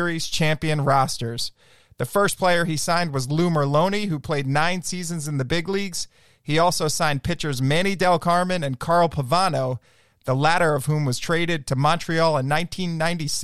champion rosters. The first player he signed was Lou Merloni, who played nine seasons in the big leagues. He also signed pitchers Manny Delcarmen and Carl Pavano, the latter of whom was traded to Montreal in 1997